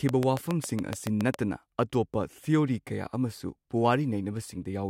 ꯋꯥꯐꯝꯁꯤꯡ ꯑꯁꯤ ꯅꯠꯇꯅ ꯑꯇꯣꯞꯄ ꯊꯤꯑꯣꯔꯤ ꯀꯌꯥ ꯑꯃꯁꯨ ꯄꯨꯋꯥꯔꯤ ꯅꯩꯅꯕꯁꯤꯡꯗ ꯌꯥꯎꯏ꯫